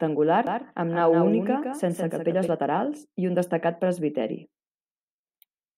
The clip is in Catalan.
rectangular, amb nau única, sense capelles laterals i un destacat presbiteri.